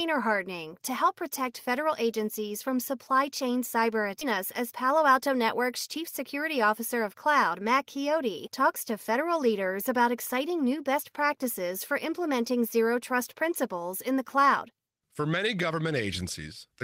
hardening to help protect federal agencies from supply chain cyber us as Palo Alto Network's Chief Security Officer of Cloud, Matt Chiodi, talks to federal leaders about exciting new best practices for implementing zero trust principles in the cloud. For many government agencies, the